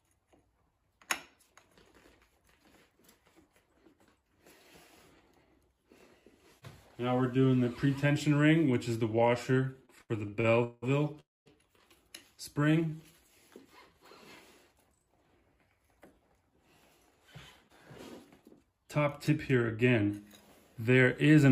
Now we're doing the pretension ring, which is the washer for the Belleville spring. top tip here again, there is an